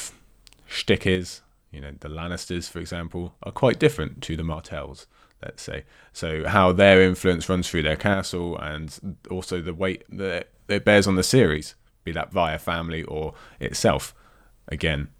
shtick is, you know, the Lannisters, for example, are quite different to the Martells, let's say. So how their influence runs through their castle and also the weight that it bears on the series, be that via family or itself. Again,